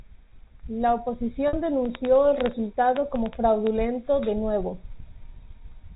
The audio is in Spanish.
La oposición denunció el resultado como fraudulento de nuevo.